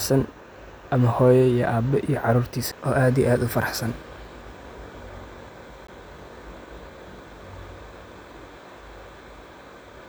ama hoyo iyo Abe iyo carurtisa oo ad iyo ad u faraxsan.